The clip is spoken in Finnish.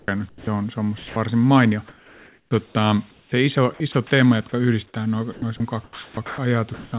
lukenut ja se on, se on musta varsin mainio. Tota, se iso, iso teema, jotka yhdistää noin no sun kaksi, kaksi ajatusta